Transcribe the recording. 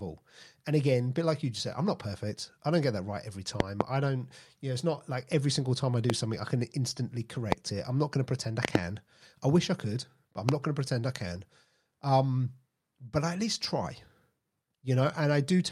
all. And again, a bit like you just said, I'm not perfect. I don't get that right every time. I don't, you know, it's not like every single time I do something, I can instantly correct it. I'm not going to pretend I can. I wish I could, but I'm not going to pretend I can. Um, but I at least try, you know, and I do